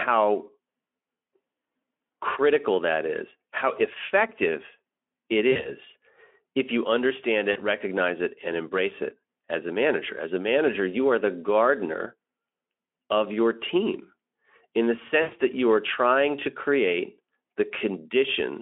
how critical that is, how effective it is if you understand it, recognize it, and embrace it as a manager. As a manager, you are the gardener of your team in the sense that you are trying to create the conditions